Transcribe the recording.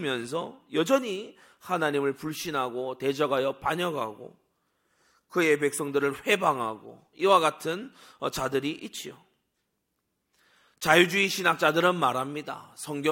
누리면서 여전히 하나님을 불신하고 대적하여 반역하고 그의 백성들을 회방하고 이와 같은 어, 자들이 있지요. 자유주의 신학자들은 말합니다.